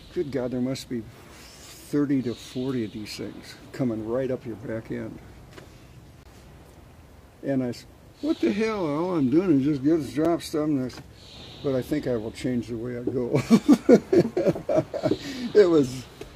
good God, there must be 30 to 40 of these things coming right up your back end. And I said, what the hell, all I'm doing is just get drop stuff and I said, but I think I will change the way I go. it was